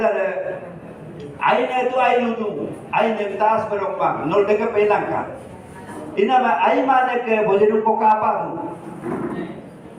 kidare aine tu aine du aine tas pero nol de ke pelanka ina ma ai mane ke bojiru ko ka du